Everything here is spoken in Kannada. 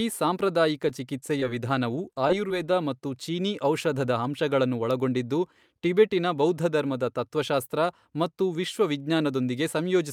ಸಾಂಪ್ರದಾಯಿಕ ಚಿಕಿತ್ಸೆಯ ವಿಧಾನವು ಆಯುರ್ವೇದ ಮತ್ತು ಚೀನೀ ಔಷಧದ ಅಂಶಗಳನ್ನು ಒಳಗೊಂಡಿದ್ದು, ಟಿಬೆಟಿನ ಬೌದ್ಧಧರ್ಮದ ತತ್ವಶಾಸ್ತ್ರ ಮತ್ತು ವಿಶ್ವವಿಜ್ಞಾನದೊಂದಿಗೆ